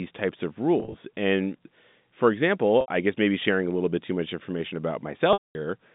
types of rules. And for example, I guess maybe sharing a little bit too much information about myself here.